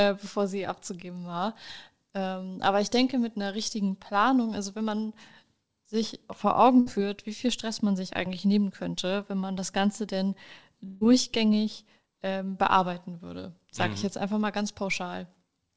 äh, bevor sie abzugeben war. Ähm, aber ich denke, mit einer richtigen Planung, also wenn man sich vor Augen führt, wie viel Stress man sich eigentlich nehmen könnte, wenn man das Ganze denn durchgängig ähm, bearbeiten würde. Sage mhm. ich jetzt einfach mal ganz pauschal.